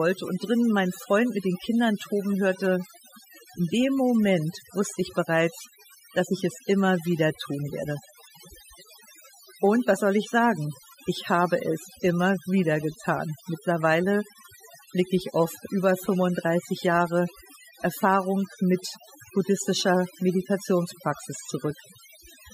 wollte und drinnen meinen Freund mit den Kindern toben hörte, in dem Moment wusste ich bereits, dass ich es immer wieder tun werde. Und was soll ich sagen? Ich habe es immer wieder getan. Mittlerweile blicke ich auf über 35 Jahre Erfahrung mit buddhistischer Meditationspraxis zurück.